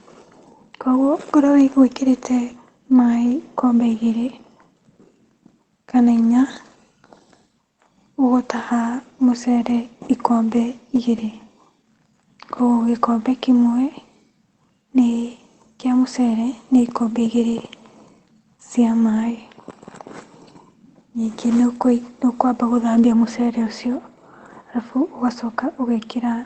kũoguo okorwo ũgwĩkĩrite maĩ ikombe igĩrĩ kana inya ũgũtaha mũcere ikombe igĩrĩ, kũoguo gĩkombe kĩmwe nĩ kĩa mucere nĩ ikombe igĩrĩ cia maĩ. Ningĩ nĩũkwamba gũthambia mũcere ũcio arabu ũgacoka ũgekĩra